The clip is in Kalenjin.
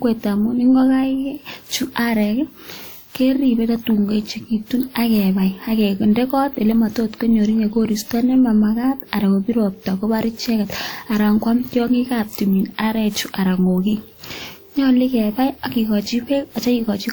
kokwet amun ng'okaik chu arek keripe totun koechekitu akebai aketende kot elematot konyor koristo nemamakat anan kobir ropta kobar icheket ana kwam tiong'ikab timin arechu ana ng'okik nyolu kebai akikochi beek asikikochi